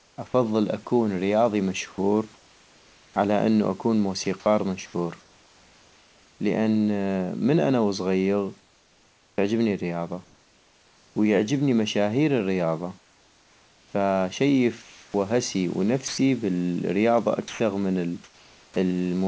افضل تكون رياضي مشهور على انو اكون موسيقار مشهور - لان من انا وصغيغ تعجبني الرياضة ، ويعجبني مشاهير الرياضة ،فشيف وهسي ونفسي بالرياضة اكثغ من ال